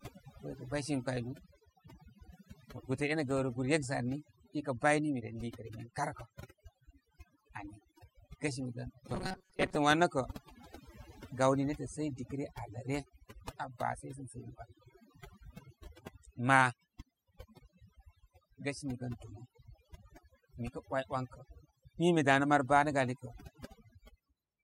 ko i kə baysimi kpaylu nə gutər i bay ni mi ren liikə re mi ren karkə. Ani gəsimi gən doŋa etən wanə nəkə, gawni nétə səy dikə ryə al lə ryə, aa baa səy sən səyni ar. Ma'a gəsimi gən doŋa. Mi kə way ‘wan kə. Min mi danə maar banəgə ani kə